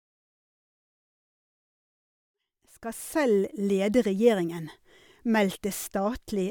Kong Gyanendra skal selv lede regjeringen, meldte statlig